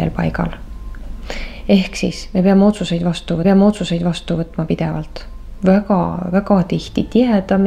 paigal. ehk siis me peame otsuseid vastu võtma pidevalt väga-väga tihti tihedamini,